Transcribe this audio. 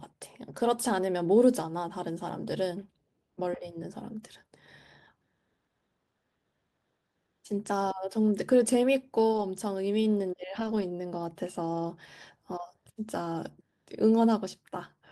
같아. 그렇지 않으면 모르잖아, 다른 사람들은. 멀리 있는 사람들은. 진짜 정말 그리고 재밌고 엄청 의미 있는 일을 하고 있는 것 같아서 어, 진짜 응원하고 싶다.